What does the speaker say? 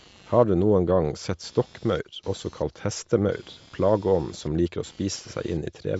Har du noen gang sett stokkmaur, også kalt hestemaur, plageånden som liker å spise seg inn i